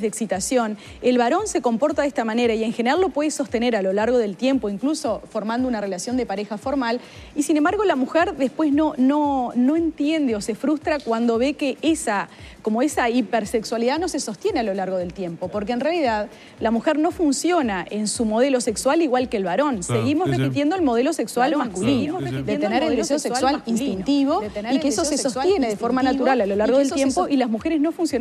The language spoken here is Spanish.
de excitación, el varón se comporta de esta manera y en general lo puede sostener a lo largo del tiempo, incluso formando una relación de pareja formal, y sin embargo la mujer después no, no, no entiende o se frustra cuando ve que esa como esa hipersexualidad no se sostiene a lo largo del tiempo, porque en realidad la mujer no funciona en su modelo sexual igual que el varón. Seguimos repitiendo el modelo sexual masculino, de tener el deseo sexual instintivo y que eso se sostiene de forma natural a lo largo del tiempo y las mujeres no funcionamos